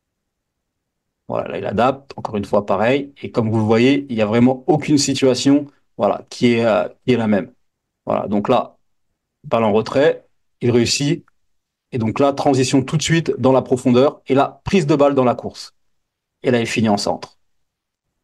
Voilà, là, il adapte, encore une fois pareil. Et comme vous le voyez, il n'y a vraiment aucune situation voilà, euh, qui est, la même. Voilà, donc là, ballon retrait, il réussit. Et donc là, transition tout de suite dans la profondeur. Et là, prise de balle dans la course. Et là, il finit en centre.